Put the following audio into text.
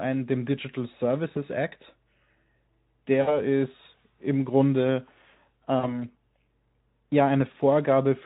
einen dem Digital Services Act. Der ist im Grunde ähm, ja eine Vorgabe